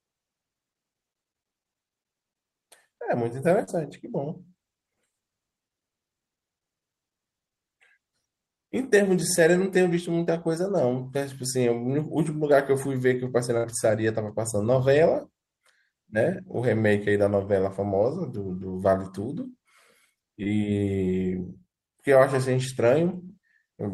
É muito interessante, que bom. Em termos de série, eu não tenho visto muita coisa, não. É, Tipo assim, o último lugar que eu fui ver que eu passei na pizzaria tava passando novela, né? O remake aí da novela famosa, do, do Vale Tudo. E o que eu acho assim estranho,